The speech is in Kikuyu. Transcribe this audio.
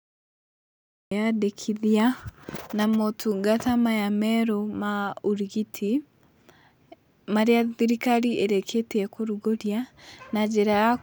ĩngĩruta kwĩyandĩkithia na motungata maya merũ ma ũrigiti marĩa thirikari ĩrĩkĩtie kũrugũria na njĩra ya